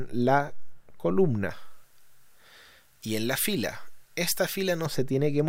la columna y en la fila. Esta fila no se tiene que